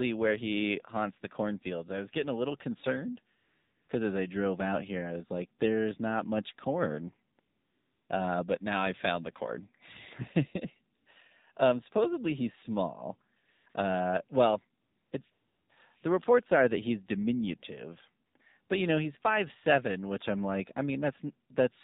where he haunts the cornfields. I was getting a little concerned because as I drove out here, I was like, there's not much corn. Uh, but now I found the corn. um, supposedly he's small. Uh, well, it's the reports are that he's diminutive, but you know he's five seven, which I'm like, I mean that's that's